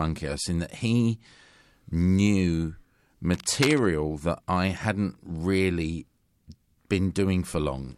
Monkhouse in that he knew material that I hadn't really been doing for long.